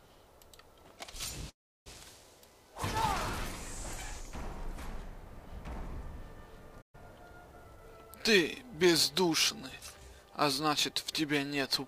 Ты бездушный, а значит в тебе нету